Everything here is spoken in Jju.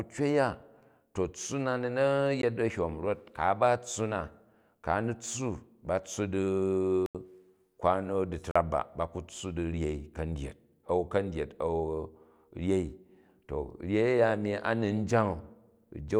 hwei a to tssu na ni na̱ yet ahyom rot kes a ba tssu na. Ku̱ a n i tssu, ba tssu di kwano ditrap ba, ba ku tssu di ryai, kandyet a̱n ka̱ndyet, an ryei. To ryei uya anu a ni jan n jar